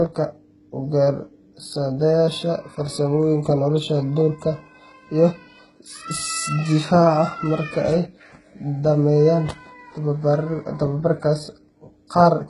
galka ugar sayasha difaaca, markaay dameyan